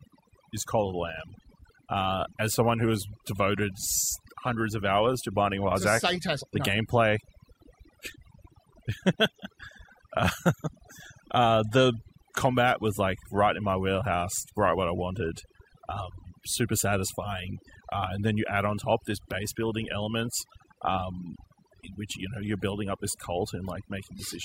is Collar Lamb. Uh, as someone who has devoted hundreds of hours to Binding of Isaac, the no. gameplay, uh, uh, the combat was like right in my wheelhouse, right what I wanted. Um, super satisfying. Uh, and then you add on top this base building elements, um, in which you know you're building up this cult and like making decisions